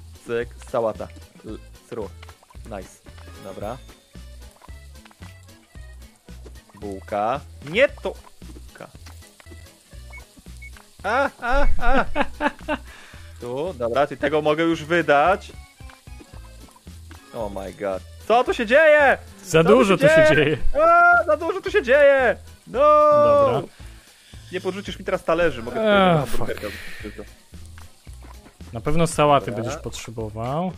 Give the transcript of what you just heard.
Cyk, sałata. L through. Nice. Dobra. Bułka. Nie to... A, a, a. Tu, dobra, ty tego mogę już wydać. Oh my god. Co tu się dzieje? Za Co dużo tu się, tu się dzieje. A, za dużo tu się dzieje. No. Dobra. Nie podrzucisz mi teraz talerzy, mogę eee, Na pewno sałaty Dobra. będziesz potrzebował.